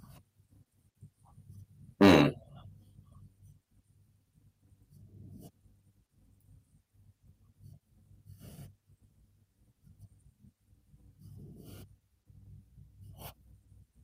Mhm.